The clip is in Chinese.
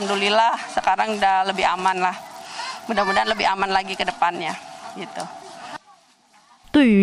对于